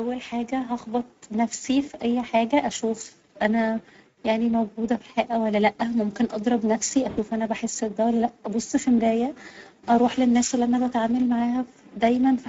اول حاجة هخبط نفسي في اي حاجة اشوف أنا يعني موجودة في الحقيقة ولا لا ممكن أضرب نفسي أشوف أنا بحس ب ده ولا لا أبص في مرايا اروح للناس اللي أنا بتعامل معاها دايما في